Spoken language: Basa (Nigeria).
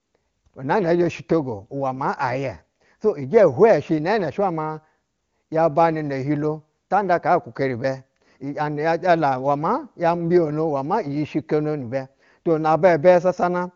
na na ɛzhɛ shitogo uwɛ maa ayɛ so ijɛ hwɛ ibɛ uwɛ, ya banɛ no ohilo, tanda kaa ukukeri bɛ law ya jala uwɛma yo mbiyono wɛ maa iyi shikono ni hwɛ. Na babɛ sasana